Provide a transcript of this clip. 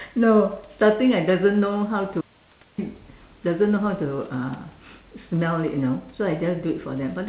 no starting I doesn't know how to mean doesn't know how to uh smell it you know so I just do it for them but